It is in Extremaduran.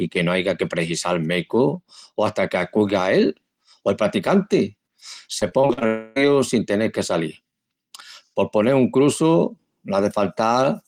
i que no aiga que prehisal méicu o hata que acuiga él o el praticanti, se pongan remedius sin tenel que salil. Pol ponel un clusu no á de faltal